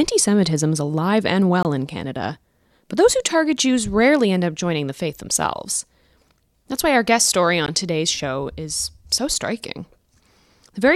Anti Semitism is alive and well in Canada, but those who target Jews rarely end up joining the faith themselves. That's why our guest story on today's show is so striking. The very